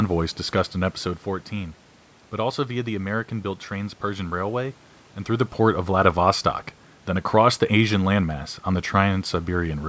convoys discussed in episode 14, but also via the American built Trans Persian Railway and through the port of Vladivostok, then across the Asian landmass on the Trans Siberian